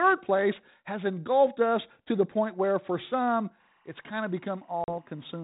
third place has engulfed us to the point where, for some, it's kind of become all consuming.